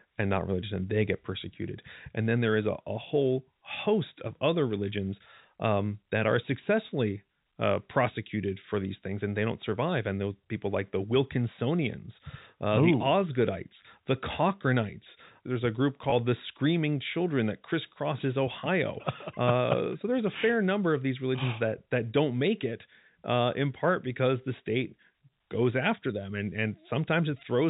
and not religious, and they get persecuted. And then there is a, a whole host of other religions um, that are successfully uh, prosecuted for these things and they don't survive. And those people like the Wilkinsonians, uh, the Osgoodites, the Cochranites. There's a group called the Screaming Children that crisscrosses Ohio. Uh, so there's a fair number of these religions that that don't make it, uh, in part because the state goes after them and and sometimes it throws